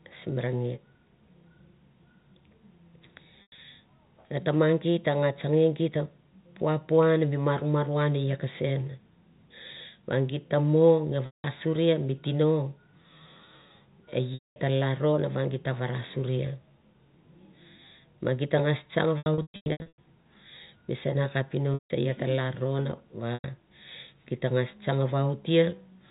sim rangi e tama gita a nga tsange git puapuan mi maruamaruan kesen va gir ta mo nge varasutri mi tino e ta laron va gita ta varasuria ma git ngas tsang va otia mi san kapinotsi e ia laron va git ta ngus tsang vaotia